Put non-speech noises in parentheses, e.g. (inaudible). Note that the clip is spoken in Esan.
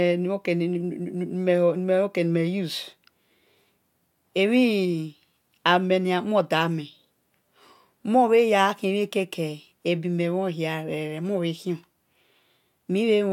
nime use (hesitation) mon dame oohon bhe ya khie mhi keke nime mhon hia mi-bhe mhi keke nime mhon hia mi-bhe